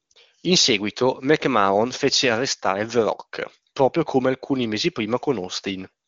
In seguito, McMahon fece arrestare The Rock, proprio come alcuni mesi prima con Austin.